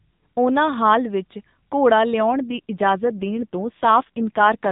ਉਹਨਾਂ ਹਾਲ ਵਿਚ ਘੋੜਾ ਲਿਆਉਣ ਦੀ ਇਜਾਜ਼ਤ ਦੇਣ ਤੋਂ ਸਾਫ ਇਨਕਾਰ ਕਰ